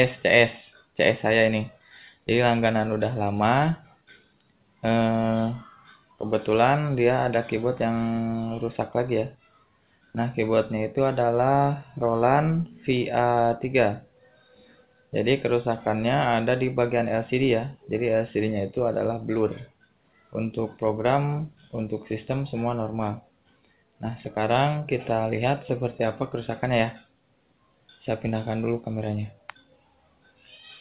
CS CS CS saya ini Jadi langganan udah lama e, Kebetulan dia ada keyboard yang rusak lagi ya Nah, keyboardnya itu adalah Roland VA3. Jadi kerusakannya ada di bagian LCD ya. Jadi LCD-nya itu adalah blur. Untuk program, untuk sistem semua normal. Nah, sekarang kita lihat seperti apa kerusakannya ya. Saya pindahkan dulu kameranya.